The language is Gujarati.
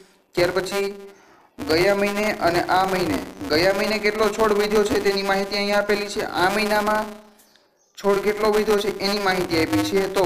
ત્યાર પછી ગયા મહિને અને આ મહિને ગયા મહિને કેટલો છોડ વધ્યો છે તેની માહિતી અહીં આપેલી છે આ મહિનામાં છોડ કેટલો વધ્યો છે એની માહિતી આપી છે તો